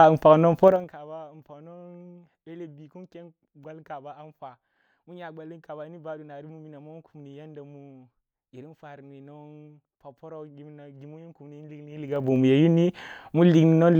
npag nwong poroh nkaba npag nwong belle bi kin ken gwal nkaba a nfwa mun nya gwal nkaba ni bado nari mu minam ma nkummini yada mu yirin farini pag poroh yin ligni ligga boh muya yunni, mun ligni